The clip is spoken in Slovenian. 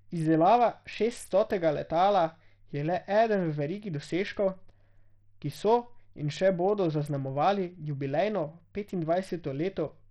Izdelava šeststotega letala je le eden v verigi dosežkov, ki so in še bodo zaznamovali jubilejno petindvajseto leto